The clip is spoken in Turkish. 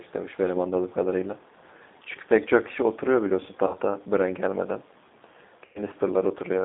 istemiş benim anladığım kadarıyla. Çünkü pek çok kişi oturuyor biliyorsun tahta Bran gelmeden. Lannister'lar oturuyor,